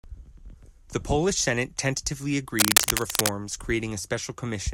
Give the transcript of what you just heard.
The Polish Senate tentatively agreed to the reforms, creating a special commission.